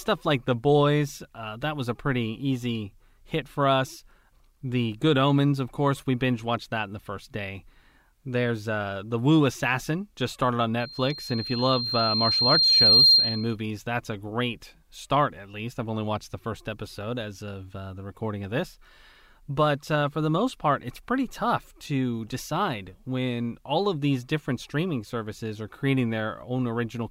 stuff like The Boys, uh, that was a pretty easy hit for us. The Good Omens, of course, we binge watched that in the first day. There's uh, The Wu Assassin, just started on Netflix. And if you love uh, martial arts shows and movies, that's a great start, at least. I've only watched the first episode as of uh, the recording of this. But uh, for the most part, it's pretty tough to decide when all of these different streaming services are creating their own original